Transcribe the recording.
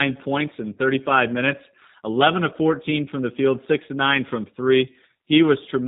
points in 35 minutes, 11 of 14 from the field, 6 to 9 from 3. He was